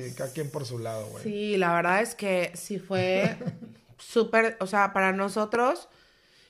cada quien por su lado, güey. Sí, la verdad es que sí fue súper, o sea, para nosotros